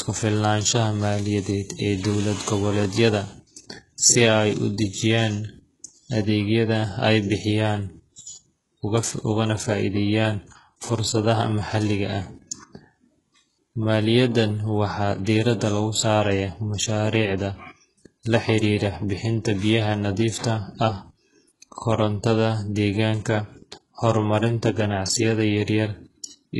isku filnaanshaha maaliyadeed ee dowlad goboleedyada, si ay u dedejiyaan adeegyada ay bixiyaan ugana faa’iideystaan fursadaha maxalliga ah. Maaliyaddan waxaa diiradda lagu saarayaa mashaariicda la xiriira bixinta biyaha nadiifta ah, korontada deegaanka, horumarinta ganacsiyada yaryar,